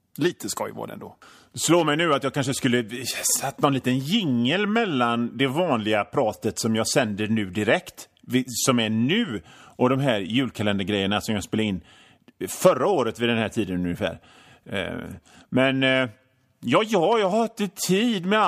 Lite skoj var det ändå. Det mig nu att jag kanske skulle satt någon liten jingel mellan det vanliga pratet som jag sänder nu direkt, som är nu, och de här julkalendergrejerna som jag spelade in förra året vid den här tiden ungefär. Eh, men eh, ja, ja, jag har inte tid med